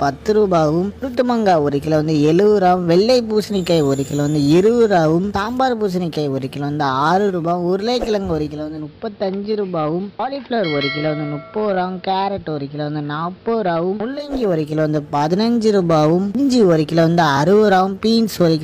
பத்து ரூபாவும் உருட்டுமங்காய் ஒரு கிலோ வந்து எழுபது ரூபா வெள்ளை பூசணிக்காய் ஒரு கிலோ வந்து இருபது ரூபாவும் சாம்பார் பூசணிக்காய் ஒரு கிலோ வந்து ஆறு ரூபாய் உருளைக்கிழங்கு ஒரு கிலோ வந்து முப்பத்தஞ்சு ரூபாவும் காலிஃப்ளவர் ஒரு கிலோ வந்து முப்பது ரூபாய் கேரட் ஒரு கிலோ வந்து நாற்பது ரூபாவும் முள்ளங்கி ஒரு கிலோ வந்து பதினஞ்சு ரூபாவும் இஞ்சி ஒரு கிலோ வந்து அறுபது ரூபாவும் பீன்ஸ் ஒரு